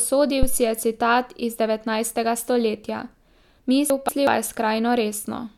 Izposodil si je citat iz devetnajstega stoletja, mislil pa je skrajno resno.